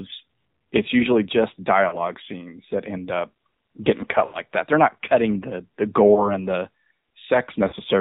it's usually just dialogue scenes that end up getting cut like that. They're not cutting the the gore and the sex necessarily,